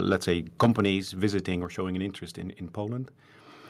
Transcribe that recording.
let's say, companies visiting or showing an interest in, in Poland.